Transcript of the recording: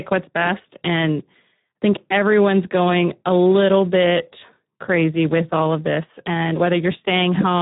what's best. And I think everyone's going a little bit crazy with all of this and whether you're staying home